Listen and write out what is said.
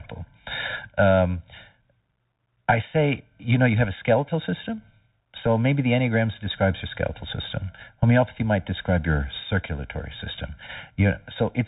um, I say, you know, you have a skeletal system. So maybe the Enneagrams describes your skeletal system. Homeopathy might describe your circulatory system. You know, so it's